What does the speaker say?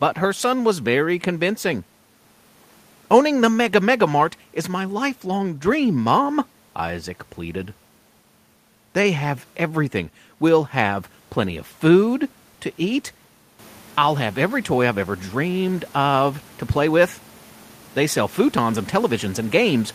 but her son was very convincing. Owning the Mega Mega Mart is my lifelong dream, Mom, Isaac pleaded. They have everything. We'll have plenty of food to eat. I'll have every toy I've ever dreamed of to play with. They sell futons and televisions and games,